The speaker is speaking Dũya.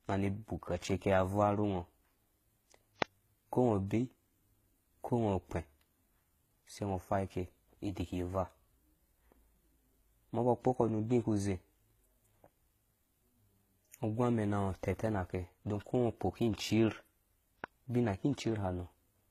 ani bukaceke avaa nu ungo ukongo ubei uko ungo ukpɛ̃ usei ungo ufaiake iiki ivaa ubɔ ngo uba ukpokpɔ nu udĩ uku zee, ngo ugũ amɛnango atɛtɛ nake don uko ungo ukpo iki injiir ubin hã uku unjiir hanɔ